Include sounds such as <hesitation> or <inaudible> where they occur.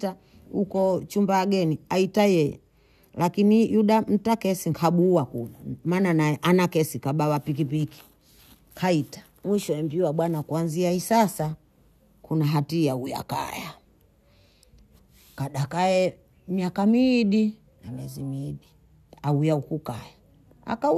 <hesitation> huko chumba ageni aita yeye akini yuda mwita kesi kabuha kuya maana nayeye ana kesi kabawa pikipiki kaita, mwisho embiwa bana kwanzia hii sasa kuna hatia uya kaya kada ake miaka miidi na miezi miidi auya huku kaya, akauya